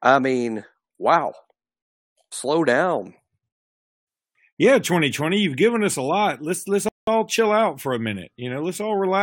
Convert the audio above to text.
I mean, wow, slow down. Yeah, 2020, you've given us a lot. Let's let's all chill out for a minute. You know, let's all relax,